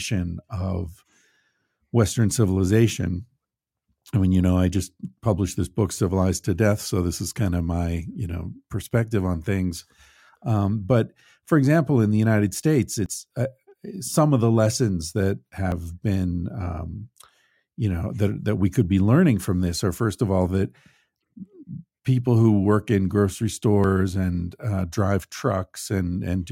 of Western civilization. I mean, you know, I just published this book, Civilized to Death, so this is kind of my, you know, perspective on things. Um, but for example, in the United States, it's uh, some of the lessons that have been, um, you know, that that we could be learning from this are first of all that people who work in grocery stores and uh, drive trucks and and